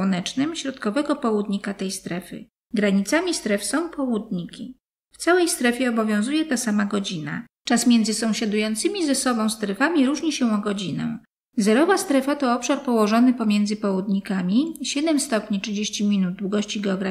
słonecznym środkowego południka tej strefy. Granicami stref są południki. W całej strefie obowiązuje ta sama godzina. Czas między sąsiadującymi ze sobą strefami różni się o godzinę. Zerowa strefa to obszar położony pomiędzy południkami 7 stopni 30 minut długości